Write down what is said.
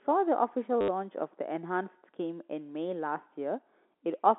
before the official launch of the enhanced scheme in May last year it